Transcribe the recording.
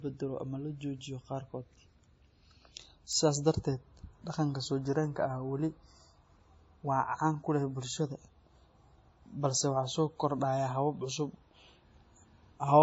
beddelo ama la joojiyo qaarkood. Sidaas darteed, dhaqanka soojireenka ah weli waa can ku leh bulshada, balse waxaa soo kordhaya habab cusub